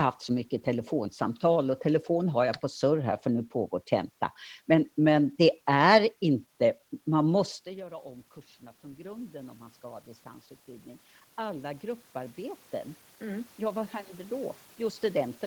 haft så mycket telefonsamtal och telefon har jag på surr här för nu pågår tenta. Men, men det är inte, man måste göra om kurserna från grunden om man ska ha distansutbildning. Alla grupparbeten Mm. Ja, vad händer då? Jo, studenterna